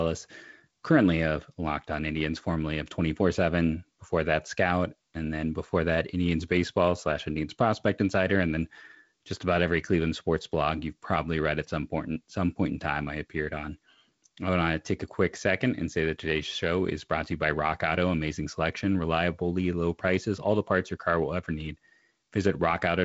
Ellis, currently of Locked On Indians, formerly of 24 7, before that, Scout, and then before that, Indians Baseball slash Indians Prospect Insider, and then just about every Cleveland sports blog you've probably read at some point, in, some point in time I appeared on. I want to take a quick second and say that today's show is brought to you by Rock Auto. Amazing selection, reliably low prices, all the parts your car will ever need. Visit